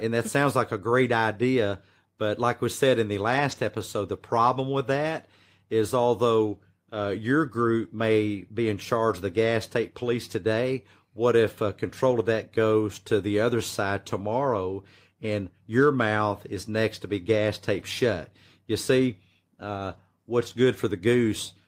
and that sounds like a great idea. But like we said in the last episode, the problem with that is although uh, your group may be in charge of the gas tape police today, what if uh, control of that goes to the other side tomorrow and your mouth is next to be gas taped shut. You see, uh, what's good for the goose